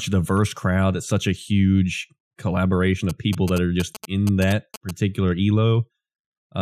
a diverse crowd. It's such a huge collaboration of people that are just in that particular elo.